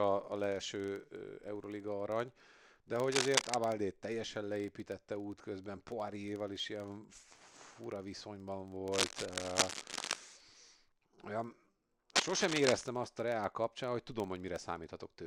a, a leeső Euroliga arany, de hogy azért Abaldét teljesen leépítette útközben, Poirierval is ilyen fura viszonyban volt. Olyan, sosem éreztem azt a Reál kapcsán, hogy tudom, hogy mire számíthatok